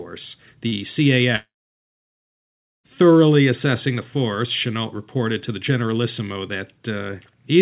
Force, the CAF. thoroughly assessing the force, Chennault reported to the Generalissimo that uh, he